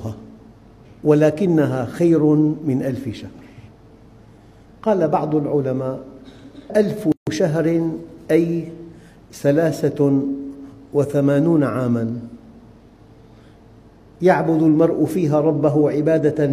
ولكنها خير من ألف شهر قال بعض العلماء ألف شهر أي ثلاثة وثمانون عاماً يعبد المرء فيها ربه عبادة